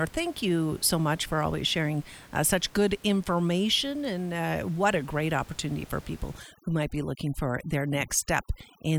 thank you so much for always sharing uh, such good information. And uh, what a great opportunity for people who might be looking for their next step in